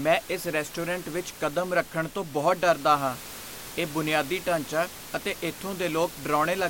ਮੈਂ ਇਸ ਰੈਸਟੋਰੈਂਟ ਵਿੱਚ ਕਦਮ ਰੱਖਣ ਤੋਂ ਬਹੁਤ ਡਰਦਾ ਹਾਂ। ਇਹ ਬੁਨਿਆਦੀ ਢਾਂਚਾ ਅਤੇ ਇੱਥੋਂ ਦੇ ਲੋਕ ਡਰਾਉਣੇ